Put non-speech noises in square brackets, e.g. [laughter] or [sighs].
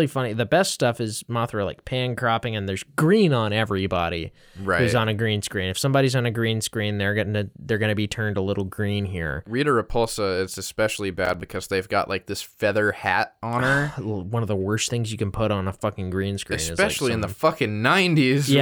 funny. The best stuff is Mothra like pan cropping, and there's green on everybody right. who's on a green screen. If somebody's on a green screen, they're gonna they're gonna be turned a little green here. Rita Repulsa is especially bad because they've got like this feather hat on her. [sighs] One of the worst things you can put on a fucking green screen, especially like some... in the fucking nineties.